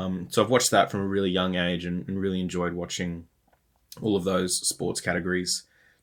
Um, so I've watched that from a really young age and, and really enjoyed watching all of those sports categories.